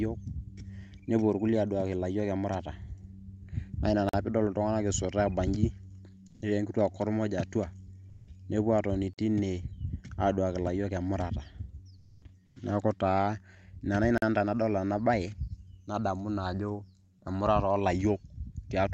layiok, nepuo irkulie aduaki layiok emurata. Na ina naa piidol iltung'anak esoto abanji. Netii enkitua kormoj atua, nepuo atoni teine aduaki layiok emurata. Neeku taa ore nai nanu tenadol enabae, nadamu naa ajo emurata olayiok tiatua